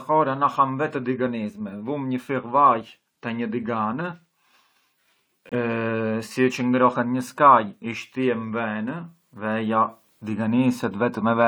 hora ham ve të diganisme, vum një fill vaj te një digan, si ë çë ngrohet një skaj i shtiem venë, veja diganiset vetëm e